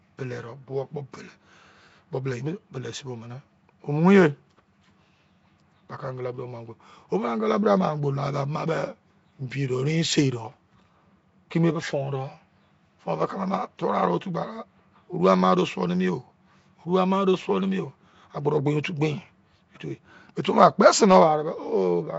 pele buwu kpo pele omene bele si be mene o mu ye pai ke angala-biri ma gbo wo mu angala biri ma gbo ama me bi de oru se do kime ke fon do fon de keme ma tu wu aro otu wa ma, oru ama do suo mene yo, oru ama do suo mene yo, agboro gbe otu gbe, me tubo gbese wo na are me oh ba